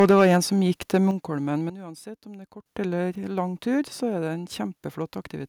det var en som gikk til Munkholmen, men uansett om det er kort eller lang tur, så er det en kjempeflott aktivitet